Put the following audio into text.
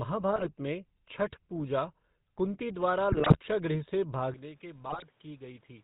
महाभारत में, छठ पूजा कुँती द्वारा लाक्षागृह से भागने के बाद की गई थी।